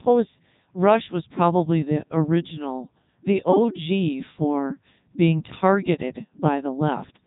suppose Rush was probably the original, the OG for being targeted by the left,